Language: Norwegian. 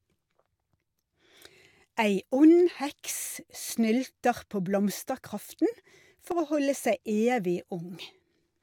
Ei ond heks snylter på blomsterkraften for å holde seg evig ung.